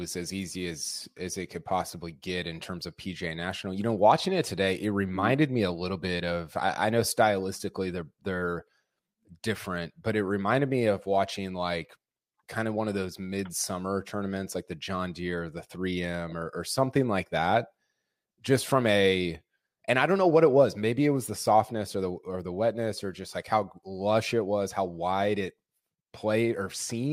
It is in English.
was as easy as as it could possibly get in terms of PGA National. You know, watching it today, it mm-hmm. reminded me a little bit of I, I know stylistically they're they're different, but it reminded me of watching like kind of one of those midsummer tournaments like the John Deere, the 3M, or, or something like that. Just from a and I don't know what it was. Maybe it was the softness or the or the wetness or just like how lush it was, how wide it played or seemed,